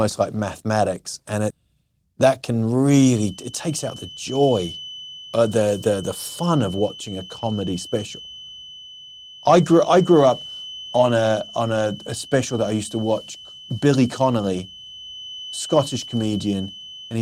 almost like mathematics and that can really it takes out the joy uh, the the the fun of watching a comedy special. I grew I grew up on a on a, a special that I used to watch. Billy Connolly, Scottish comedian, and he